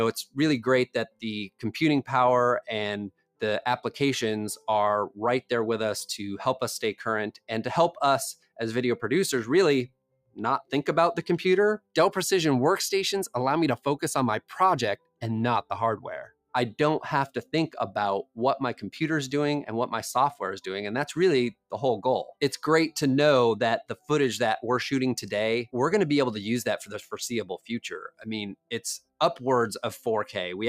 it's really great that the computing power and the applications are right there with us to help us stay current and to help us as video producers really not think about the computer, Dell Precision workstations allow me to focus on my project and not the hardware. I don't have to think about what my computer's doing and what my software is doing, and that's really the whole goal. It's great to know that the footage that we're shooting today, we're gonna be able to use that for the foreseeable future. I mean, it's upwards of 4K. We